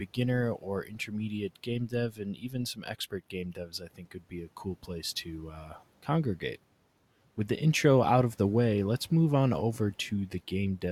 beginner or intermediate game dev and even some expert game devs, I think would be a cool place to uh, congregate. With the intro out of the way, let's move on over to the Game Dev